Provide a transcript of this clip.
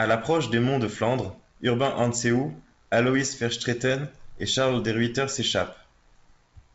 À l'approche des monts de Flandre, Urbain Anseeuw, Aloïs Verstraeten et Charles Deruyter s'échappent.